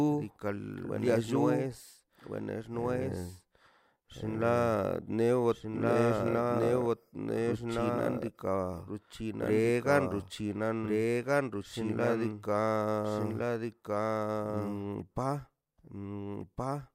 lika bia llu wenax nex xinla wena next ruchi nandika bregan ruchi nandika xinladika mm pa.